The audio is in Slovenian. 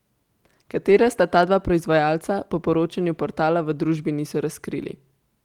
Katera sta ta dva proizvajalca, po poročanju portala v družbi niso razkrili.